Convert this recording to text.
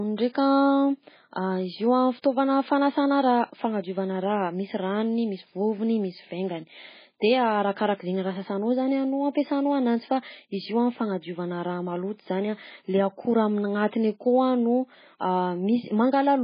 ndraika: izy io a fitaovana fanasana raha, fagnadiovana raha! Misy ranony, misy vovony, misy vaingany. De arakarak'zaigny raha sasanao zany a no ampiasanao ananjy fa izy io a fagnadiovana raha maloto zany a, le akora amin'agnatiny akao a no misy mangala